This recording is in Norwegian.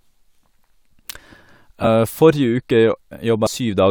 Forrige uke jo jobba syv